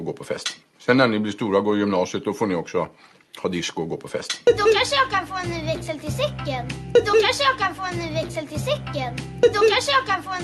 och gå på fest. Sen när ni blir stora och går i gymnasiet, då får ni också ha disko och gå på fest. Då kanske jag kan få en ny växel till säcken. Då kanske jag kan få en ny växel till säcken. Då kanske jag kan få en